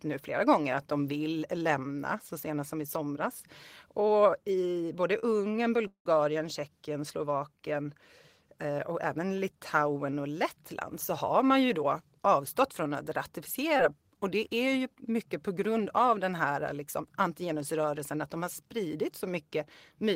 nu flera gånger att de vill lämna, så senast som i somras. Och i både Ungern, Bulgarien, Tjeckien, Slovakien eh, och även Litauen och Lettland så har man ju då avstått från att ratificera och det är ju mycket på grund av den här liksom, antigenusrörelsen att de har spridit så mycket